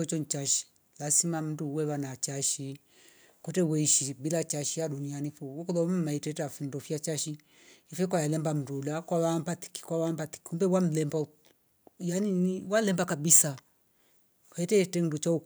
chocho nchashi lazima mndu wewa na chaashi kwete weishi bila chasiha dunia fo kulo maiteta findoya chashi ifiwe kwae mlemba mndula kwa wambatiki kwa wambatiki kumbe wamblema wo yani nii walemba kabisa kwwa hitete nducha